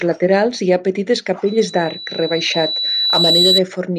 laterals hi ha petites capelles d'arc rebaixat a manera de